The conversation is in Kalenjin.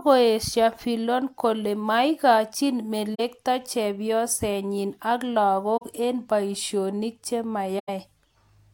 Kokoesyo Fillon kole maigachi melekto chebyosenyi ak lagook eng boisyonik che mayai